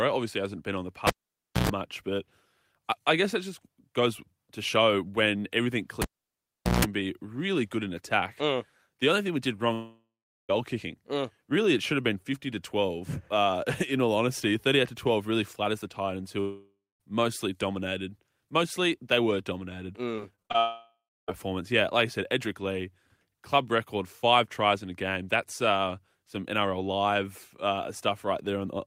Obviously, hasn't been on the park much, but I, I guess that just goes to show when everything clicks can be really good in attack. Mm. The only thing we did wrong goal kicking. Uh. Really, it should have been 50 to 12, uh, in all honesty. 38 to 12 really flatters the Titans, who mostly dominated. Mostly, they were dominated. Mm. Uh, performance. Yeah, like I said, Edrick Lee, club record, five tries in a game. That's uh, some NRL live uh, stuff right there on,